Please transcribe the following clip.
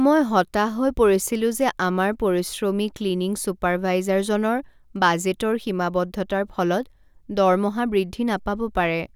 মই হতাশ হৈ পৰিছিলো যে আমাৰ পৰিশ্ৰমী ক্লিনিং চুপাৰভাইজাৰজনৰ বাজেটৰ সীমাবদ্ধতাৰ ফলত দৰমহা বৃদ্ধি নাপাব পাৰে।